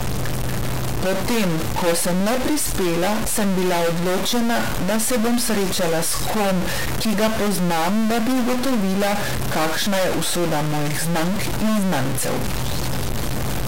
Potem ko sem le prispela, sem bila odločena, da se bom srečala s kom, ki ga poznam, da bi ugotovila, kakšna je usoda mojih znank in znancev.